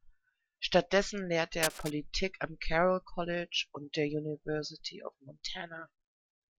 Stattdessen lehrte er Politik am Carroll College und der University of Montana.